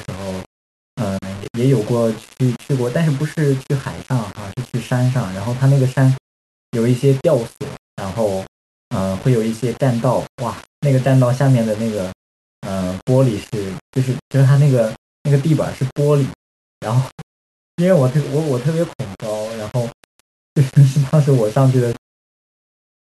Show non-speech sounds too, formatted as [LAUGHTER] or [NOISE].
时候，也也有过去去过，但是不是去海上哈，是去山上。然后它那个山有一些吊索，然后呃会有一些栈道，哇，那个栈道下面的那个呃玻璃是就是就是它那个那个地板是玻璃，然后 [LAUGHS] 因为我特我我特别恐高，然后 [LAUGHS] 就是当时我上去的。